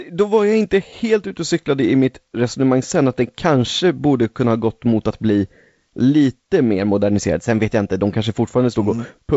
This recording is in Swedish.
då var jag inte helt ute och cyklade i mitt resonemang sen att den kanske borde kunna ha gått mot att bli lite mer moderniserad. Sen vet jag inte, de kanske fortfarande stod och mm.